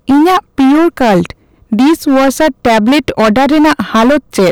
ᱤᱧᱟᱜ ᱯᱤᱭᱳᱨᱠᱟᱞᱴ dishwasher tablet order ᱨᱮᱱᱟᱜ ᱦᱟᱞᱚᱛ ᱪᱮᱫ